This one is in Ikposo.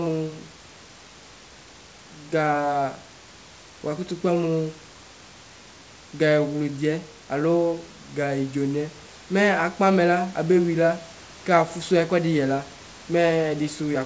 ga, wakutu kpa mʋ gɛwlʋdiɛ alo ga idzo niyɛ mɛ akpamɛ la abewui la kafufu ɛkʋɛdɩ yɛla mɛ ɛdisɛ